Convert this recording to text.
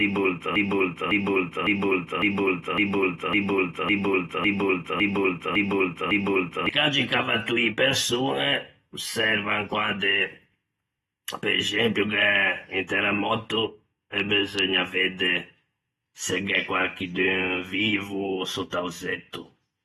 incangio i cavatoî persoñe servan quande pe exempio gh'é un terremòtto e beseugna vedde se gh'é quarchidun vivo sotta a-o zetto.